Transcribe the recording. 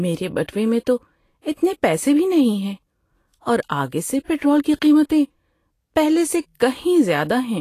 میرے بٹوے میں تو اتنے پیسے بھی نہیں ہیں اور آگے سے پٹرول کی قیمتیں پہلے سے کہیں زیادہ ہیں۔